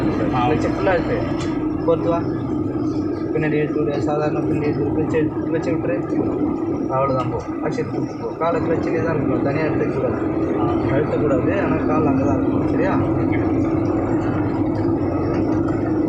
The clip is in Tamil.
இருக்கக்கூடாது கிளச்சை ஃபுல்லாக எடுத்து போட்டுவா பின்னாடி எடுத்து விடு சாதாரண பின்னாடி எடுத்து கிளச்சை கிளச்சை விட்டுரு அவ்வளோதான் போ ஆக்சன் போ காலை கிளச்சிலே தான் இருக்கணும் தனியாக எடுத்துக்கூடாது அழுத்தக்கூடாது ஆனால் கால் அங்கே தான் இருக்கணும் சரியா